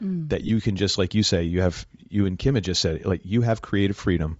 mm. that you can just like you say you have you and kim had just said like you have creative freedom